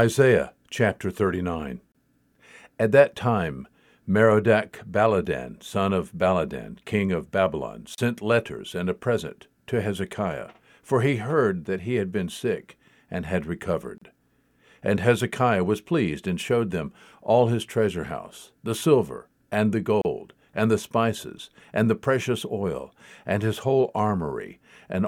Isaiah chapter 39. At that time, Merodach Baladan, son of Baladan, king of Babylon, sent letters and a present to Hezekiah, for he heard that he had been sick and had recovered. And Hezekiah was pleased and showed them all his treasure house, the silver and the gold, and the spices, and the precious oil, and his whole armory, and